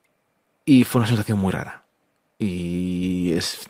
Y fue una sensación muy rara. Y es